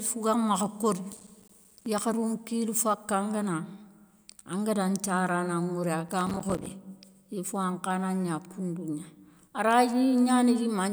ga makha kori, yakhari nkilou faka nguénaŋa, angana nthiarana nŋwori aga mokhobé ifo ankha na gna koundou gna, aragnignana yimé